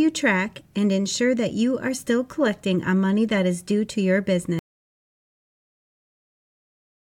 you track and ensure that you are still collecting on money that is due to your business. going